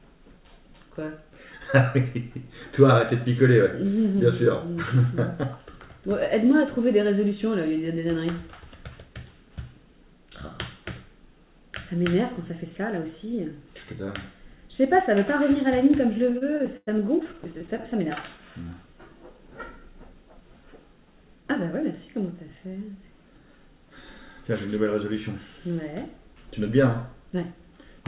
Quoi ah Toi, arrêtez de picoler, ouais. Bien sûr. Mm, mm, mm. Aide-moi à trouver des résolutions, là, au lieu de dire des âneries. Oh. Ça m'énerve quand ça fait ça, là aussi. Qu'est-ce que Je sais pas, ça veut pas revenir à la ligne comme je le veux. Ça me gonfle, ça, m'énerve. Ah bah ouais, merci, comment t'as fait Tiens, j'ai une nouvelle résolution. Ouais. Tu notes bien, hein Ouais.